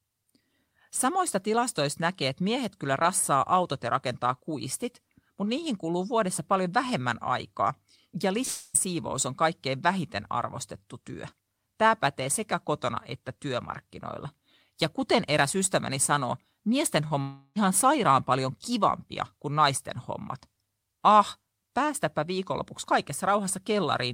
Samoista tilastoista näkee, että miehet kyllä rassaa autot ja rakentaa kuistit, mutta niihin kuluu vuodessa paljon vähemmän aikaa, ja lisäksi siivous on kaikkein vähiten arvostettu työ. Tämä pätee sekä kotona että työmarkkinoilla. Ja kuten eräs ystäväni sanoo, miesten hommat ihan sairaan paljon kivampia kuin naisten hommat. Ah, päästäpä viikonlopuksi kaikessa rauhassa kellariin